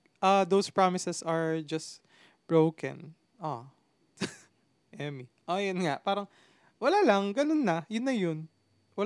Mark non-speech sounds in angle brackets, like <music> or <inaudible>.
uh, those promises are just Broken. Ah. <laughs> Emmy. Oh, yun nga. Parang, wala lang. Ganun na. Yun na yun. Wala